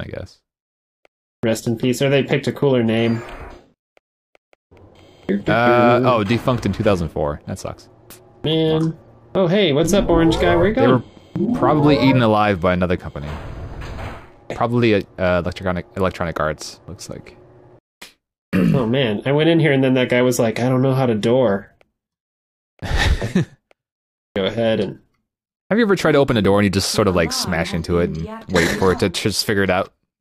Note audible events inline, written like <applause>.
I guess. Rest in peace. Or they picked a cooler name. Uh, oh, defunct in 2004. That sucks. Man. Oh, hey, what's up, orange guy? Where you going? They were probably eaten alive by another company. Probably uh, electronic electronic arts, looks like. oh, <clears throat> man. I went in here and then that guy was like, I don't know how to door. <laughs> Go ahead and... Have you ever tried to open a door and you just sort of like smash into it and wait for it to just figure it out